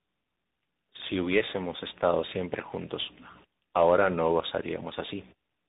si hubiésemos estado siempre juntos, ahora no gozaríamos así.